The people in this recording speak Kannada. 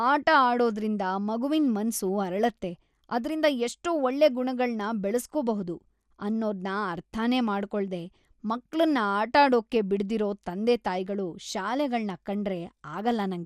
ಆಟ ಆಡೋದ್ರಿಂದ ಮಗುವಿನ್ ಮನ್ಸು ಅರಳತ್ತೆ, ಅದ್ರಿಂದ ಎಷ್ಟೋ ಒಳ್ಳೆ ಗುಣಗಳ್ನ ಬೆಳೆಸ್ಕೋಬಹುದು ಅನ್ನೋದ್ನ ಅರ್ಥನೇ ಮಾಡ್ಕೊಳ್ದೇ ಮಕ್ಳನ್ನ ಆಟಾಡೋಕ್ಕೇ ಬಿಡ್ದಿರೋ ತಂದೆತಾಯ್ಗಳು, ಶಾಲೆಗಳ್ನ ಕಂಡ್ರೇ ಆಗಲ್ಲ ನಂಗೆ.